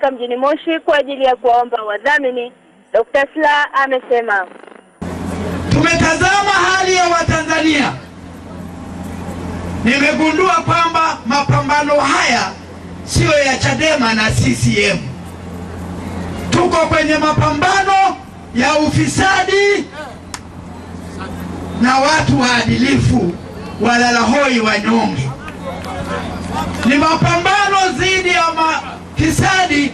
mjini Moshi kwa ajili ya kuwaomba wadhamini, Dr. Slaa amesema, tumetazama hali ya Watanzania Nimegundua kwamba mapambano haya siyo ya Chadema na CCM. Tuko kwenye mapambano ya ufisadi na watu waadilifu, walalahoi, wanyonge. Ni mapambano dhidi ya mafisadi